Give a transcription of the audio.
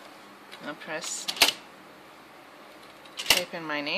press type in my name